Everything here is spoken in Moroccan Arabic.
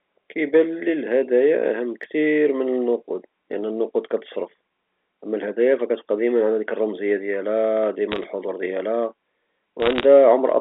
كيبالي الهدايا أهم بكثير من النقود حيت النقود كتصرف أما الهدايا فكتبقى ديك الرمزية ديالها دايما ديك الحضور ديالها وعندها عمر